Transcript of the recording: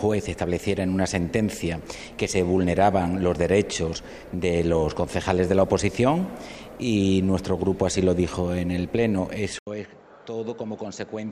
juez estableciera en una sentencia que se vulneraban los derechos de los concejales de la oposición y nuestro grupo así lo dijo en el Pleno. Eso es todo como consecuencia